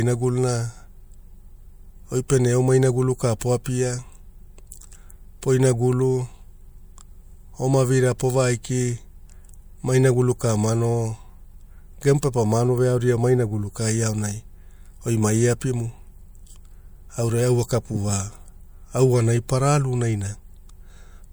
inaguluna, oi pene eoma inagulu ka poapia poinagulu oma vira pova aiki ma inaguluka mano gemu pepa mano aoria mainagulu ka aonai oi maia apimu, auraiwa vokapu wa au vonai para alu naina,